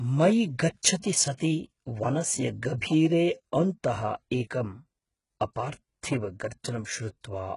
मयि गच्छति सति वनस्य गभीरे अन्तः एकम् अपार्थिवगर्जनं श्रुत्वा